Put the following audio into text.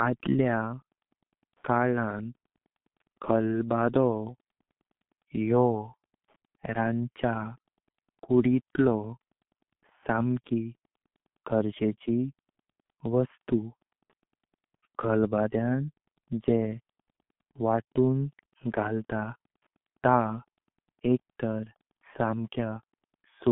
आदल्या काळान खलबदों हयो रानचा कुडीतलो सांकी गरजेची वस्तो। खलबद्यां जे वटुंग घाल्ता ता एक तार सांक्या